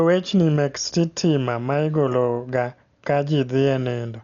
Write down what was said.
wechni mek sitima ma igolo ga ka ji dhi e nindo